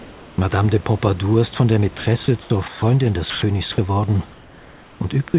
Madame de Pompadour ist von der Mätresse zur Freundin des Königs geworden und übt durch